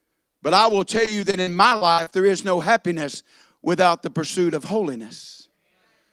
But I will tell you that in my life there is no happiness without the pursuit of holiness.